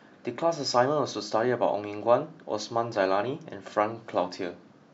the class assignment was to study about Ong Eng Guan Osman Zailani and Frank Cloutier